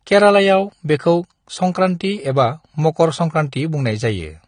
केरालायाव, बेखौ संक्रान्ति एबा मकर संक्रान्ति बुंनाय जायो।